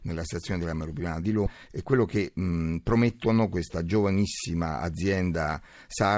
nella stazione della metropolitana di e quello che mh, promettono questa giovanissima azienda sarda